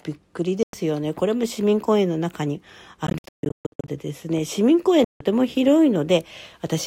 びっくりですよね。これも市民公園の中にあるということでですね、市民公園ても広いので、私